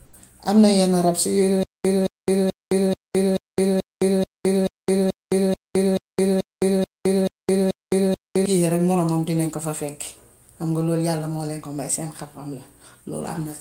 am na yenn rab ci yenn kii yee rekk moroomam dina ko fa fekk. Xam nga loolu yàlla moo leen ko may seen xam-xam la. Loolu am